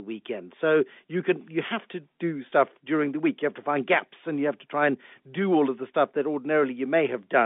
weekend. So you can you have to do stuff during the week. You have to find gaps, and you have to try and do all of the stuff that ordinarily you may have done